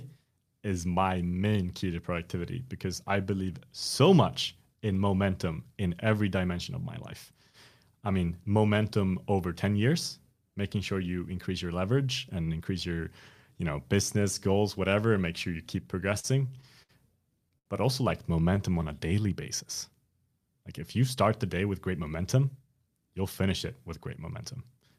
is my main key to productivity because I believe so much in momentum in every dimension of my life. I mean, momentum over 10 years, making sure you increase your leverage and increase your, you know, business goals, whatever, and make sure you keep progressing. But also like momentum on a daily basis. Like if you start the day with great momentum, you'll finish it with great momentum.